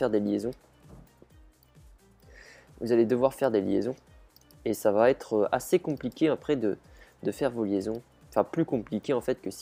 faire des liaisons. Vous allez devoir faire des liaisons et ça va être euh, assez compliqué après de, de faire vos liaisons, enfin plus compliqué en fait que si